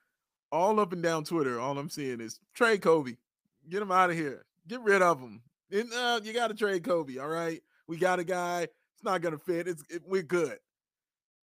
all up and down Twitter, all I'm seeing is trade Coby. Get him out of here. Get rid of him. And uh, you got to trade Coby. All right. We got a guy. It's not going to fit. It's it, We're good